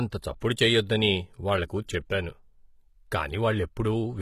అంత చప్పుడు చెయ్యొద్దని వాళ్లకు చెప్పాను, కానీ వాళ్లెప్పుడూ